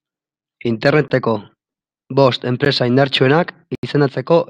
Interneteko bost enpresa indartsuenak izendatzeko